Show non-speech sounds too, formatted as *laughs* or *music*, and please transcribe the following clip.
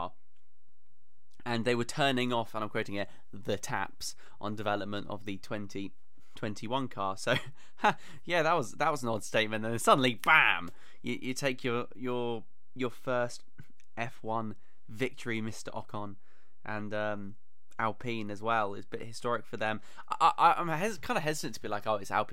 and they were turning off, and I'm quoting it: the taps on development of the 2021 car. So, *laughs* yeah, that was that was an odd statement. And suddenly, bam! You, you take your your your first F1 victory, Mister Ocon, and um, Alpine as well is a bit historic for them. I, am hes- kind of hesitant to be like, oh, it's Alpine's